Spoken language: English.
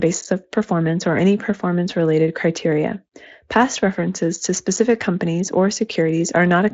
basis of performance or any performance related criteria. Past references to specific companies or securities are not a